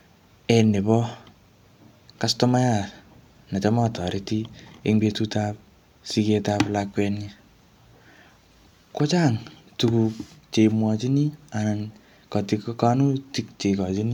en nebo kastomayat necham atoreti eng betutap sigetap lakwet nyii, kochang tuguk che imwochini, anan katigonutik che ikochini